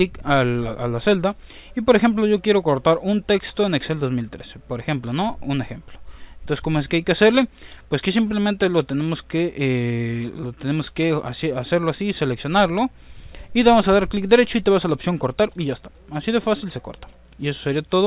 clic a la, celda y por ejemplo yo quiero cortar un texto en Excel 2013 por ejemplo no un ejemplo entonces cómo es que hay que hacerle pues que simplemente lo tenemos que eh, lo tenemos que hacerlo así seleccionarlo y vamos a dar clic derecho y te vas a la opción cortar y ya está así de fácil se corta y eso sería todo